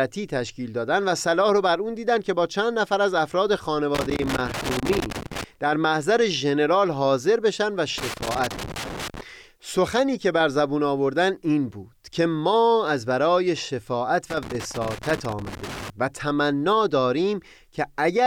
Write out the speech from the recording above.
تشکیل دادن و صلاح رو بر اون دیدن که با چند نفر از افراد خانواده محکومین در محضر ژنرال حاضر بشن و شفاعت بکنه. سخنی که بر زبون آوردن این بود که ما از برای شفاعت و وساطت آمده ایم و تمنا داریم که اگر